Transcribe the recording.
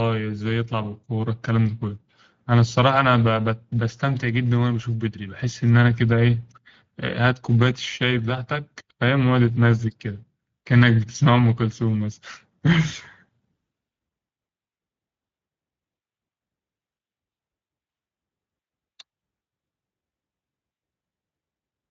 ازاي يطلع بالكورة الكلام ده كله انا الصراحة انا ب... ب... بستمتع جدا وانا بشوف بدري بحس ان انا كده ايه إيه، هات كوباية الشاي بتاعتك فاهم وقعد تمزج كده كأنك بتسمع ام كلثوم مثلا